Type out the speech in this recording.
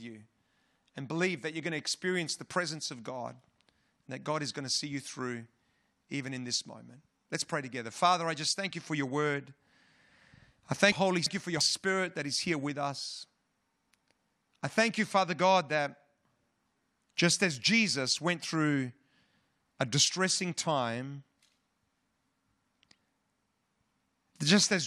you and believe that you're going to experience the presence of God and that God is going to see you through even in this moment. Let's pray together. Father, I just thank you for your word. I thank you for your Holy Spirit that is here with us. I thank you, Father God, that just as Jesus went through a distressing time, just as